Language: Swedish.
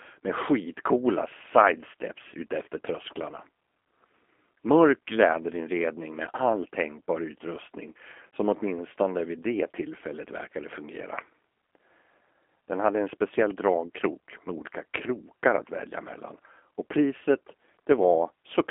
med skitcoola sidesteps utefter trösklarna. Mörk läderinredning med all tänkbar utrustning som åtminstone vid det tillfället verkade fungera. Den hade en speciell dragkrok med olika krokar att välja mellan och priset, det var